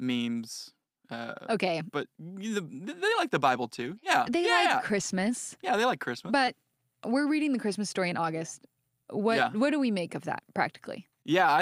memes. Uh, okay. But the, they like the Bible too. Yeah. They yeah. like Christmas. Yeah, they like Christmas. But we're reading the Christmas story in August. What yeah. what do we make of that practically? Yeah, I